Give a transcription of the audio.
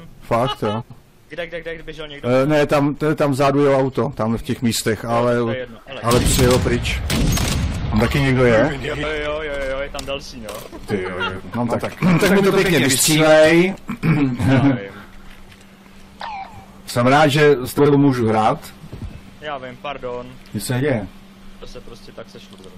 Fakt, jo. Kde, kde, kde, kde běžel někdo? E, ne, tam, to tam vzadu je auto, tam v těch místech, ale, no, ale, ale přijel pryč. Tam taky někdo je? Jo, jo, jo, jo, je tam další, no. Ty jo, jo. No, no tak, tak, tak, tak mi to pěkně vystřílej. Jsem rád, že s tebou můžu hrát. Já vím, pardon. Nic se děje. To se prostě tak sešlo zrovna,